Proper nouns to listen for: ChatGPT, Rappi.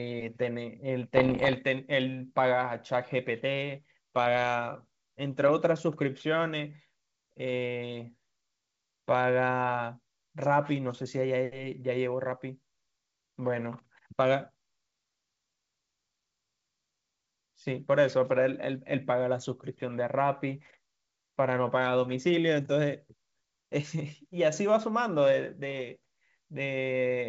tene- el, ten- el, ten- el paga a ChatGPT, paga, entre otras suscripciones, eh, paga Rappi, no sé si ya, ya llevo Rappi. Bueno, paga, sí, por eso, pero él, él- él paga la suscripción de Rappi para no pagar domicilio, entonces, y así va sumando de, de, de,